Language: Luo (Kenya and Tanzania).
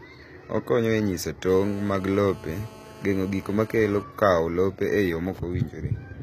Okonyo e nyiso tong’ mag lope, geng’o gik ma kelo kawo lope e yo maokowinjore.